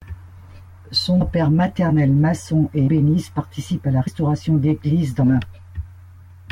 Son père maternel, maçon et ébéniste, participe à la restauration d'églises dans l'Ain.